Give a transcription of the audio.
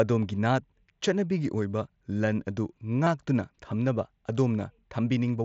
ꯑꯗꯣꯝꯒꯤ ꯅꯥꯠ ꯆꯠꯅꯕꯤꯒꯤ ꯑꯣꯏꯕ ꯂꯟ ꯑꯗꯨ ꯉꯥꯛꯇꯨꯅ ꯊꯝꯅꯕ ꯑꯗꯣꯝꯅ ꯊꯝꯕꯤꯅꯤꯡꯕ